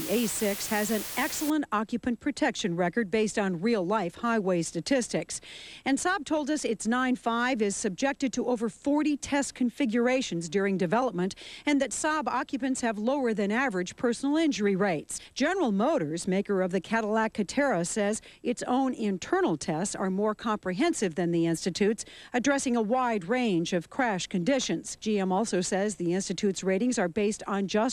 A6 has an excellent occupant protection record based on real life highway statistics. And Saab told us its 9-5 is subjected to over 40 test configurations during development and that Saab occupants have lower than average personal injury rates. General Motors, maker of the Cadillac Catera, says its own internal tests are more comprehensive than the Institute's, addressing a wide range of crash conditions. GM also says the Institute's ratings are based on just